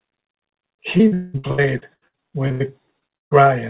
He then played with The Cryan'